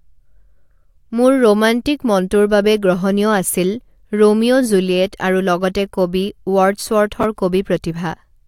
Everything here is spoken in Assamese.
মোৰ ৰোমাণ্টিক মনটোৰ বাবে গ্ৰহণীয় আছিল ৰোমিঅ জুলিয়েট আৰু লগতে কবি ওৱৰ্ডচৱৰ্থৰ কবি প্ৰতিভা